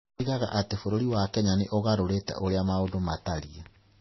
Oigaga atĩ bũrũri wa Kenya nĩ ũgarũrĩte ũrĩa maũndũ matariĩ.